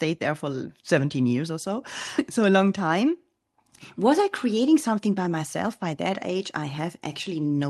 stayed there for seventeen years or so, so a long time. Was I creating something by myself by that age? I have actually no